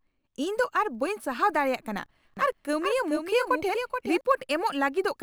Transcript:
᱾ ᱤᱧ ᱫᱚ ᱟᱨ ᱵᱟᱹᱧ ᱥᱟᱦᱟᱣ ᱫᱟᱲᱮᱭᱟᱜ ᱠᱟᱱᱟ ᱟᱨ ᱠᱟᱹᱢᱤᱭᱟᱹ ᱢᱩᱠᱷᱤᱭᱟᱹ ᱠᱚᱴᱷᱮᱱ ᱨᱤᱯᱳᱨᱴ ᱮᱢᱚᱜ ᱞᱟᱹᱜᱤᱫᱚᱜ